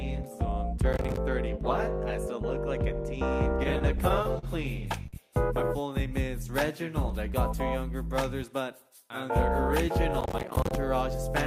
I got two younger brothers but I'm the original My entourage is